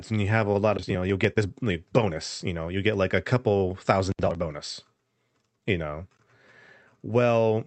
and you have a lot you know, you'll get this bonus, you know, you get like a couple thousand dollar bonus, you know. Well,